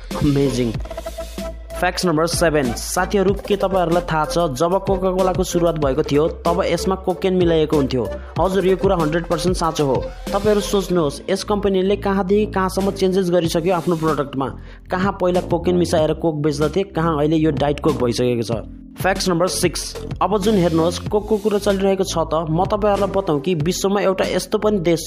amazing fax number seven साथीहरू के तपाईँहरूलाई थाहा छ जब कोका कोलाको सुरुवात भएको थियो तब यसमा कोकेन मिलाइएको हुन्थ्यो हजुर यो कुरा हन्ड्रेड पर्सेन्ट साँचो हो तपाईँहरू सोच्नुहोस् यस कम्पनीले कहाँदेखि कहाँसम्म चेन्जेस गरिसक्यो आफ्नो प्रडक्टमा कहाँ पहिला कोकेन मिसाएर कोक बेच्दथे कहाँ अहिले यो डाइट कोक भइसकेको छ फ्याक्स नम्बर सिक्स अब जुन हेर्नुहोस् कोकको कुरा चलिरहेको छ त म तपाईँहरूलाई बताउँ कि विश्वमा एउटा यस्तो पनि देश